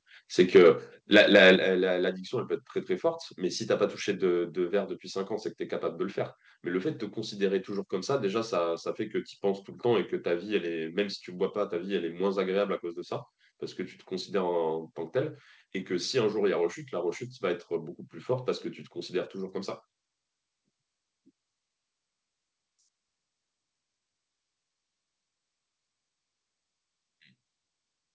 C'est que la, la- la- la- l'addiction, elle peut être très très forte, mais si t'as pas touché de, de verre depuis 5 ans, c'est que tu es capable de le faire. Mais le fait de te considérer toujours comme ça, déjà, ça, ça fait que tu penses tout le temps et que ta vie, elle est, même si tu bois pas, ta vie, elle est moins agréable à cause de ça, parce que tu te considères en, en tant que tel, et que si un jour il y a rechute, la rechute va être beaucoup plus forte parce que tu te considères toujours comme ça.